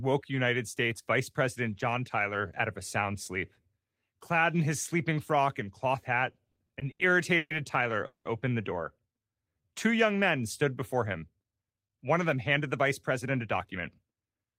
woke United States Vice President John Tyler out of a sound sleep. Clad in his sleeping frock and cloth hat, an irritated Tyler opened the door. Two young men stood before him. One of them handed the vice president a document.